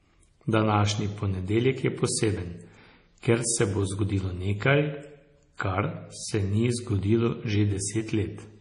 Današnji ponedeljek je poseben, ker se bo zgodilo nekaj, kar se ni zgodilo že deset let.